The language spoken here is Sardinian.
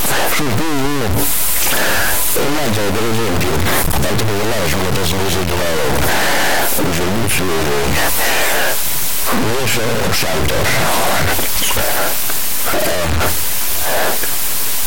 sun pius, immaginadi pre esempiu tantu pro ti narrer coment'est sa piseddina 'e oe, pisedduzzu osi su die 'e sos Santos e